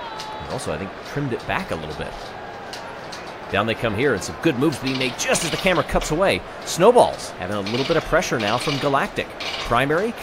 And also, I think, trimmed it back a little bit. Down they come here, and some good moves being made just as the camera cuts away. Snowballs having a little bit of pressure now from Galactic. Primary